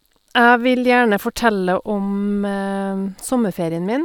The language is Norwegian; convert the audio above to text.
Jeg vil gjerne fortelle om sommerferien min.